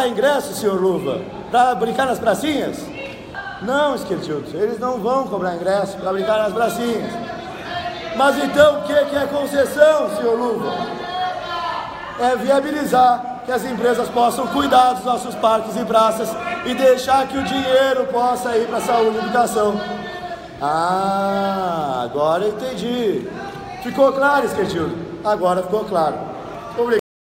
ingresso, Senhor Luva, para brincar nas pracinhas? Não, esquerdidos, eles não vão cobrar ingresso para brincar nas bracinhas. Mas então o que é concessão, senhor Luva? É viabilizar que as empresas possam cuidar dos nossos parques e praças e deixar que o dinheiro possa ir para a saúde e educação. Ah, agora entendi. Ficou claro, esquerdido? Agora ficou claro. Obrigado,